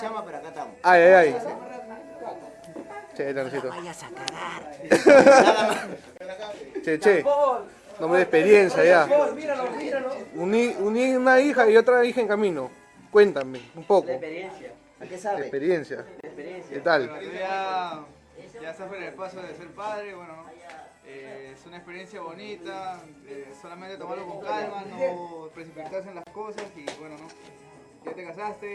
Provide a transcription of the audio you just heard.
chama, pero acá estamos. Ay, ay, ay. Che, Tarcito. No vayas a cagar. che, che. Nombre de experiencia ya. Uní, una hija y otra hija en camino. Cuéntame un poco. De experiencia. ¿Qué sabe? De experiencia. experiencia. ¿Qué tal? Ya, ya estás en el paso de ser padre, bueno. Eh, es una experiencia bonita, eh, solamente tomarlo con calma, no precipitarse en las cosas y bueno, no. Ya te casaste,